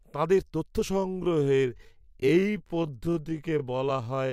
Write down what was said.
তাঁদের তথ্য সংগ্রহের, এই পদ্ধতিকে বলা হয়,